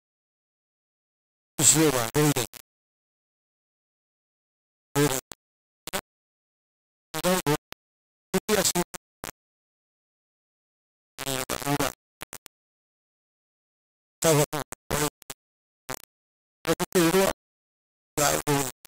bisioba roira hioko'i iiraa, roira hiokko'i iiraa. Iraupita oiraarei bo hukubuu biki'asi hukubuu roga'a, are roga'a uuraa'uu hukurohe roo'ore tau hako'upa pu'aiu piro bo irau sa ro kekeiu uuraa'uuroorii